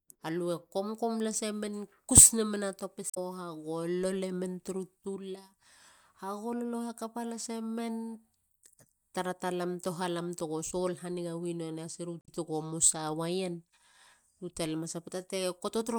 Alue komkom lasemen. kus nemen a topisa hagololemen tru tula. Hagololo hakapa lasemen. bbate tara trohalam togo sol hhaniga wia nona siru togo musa waien. poata te koto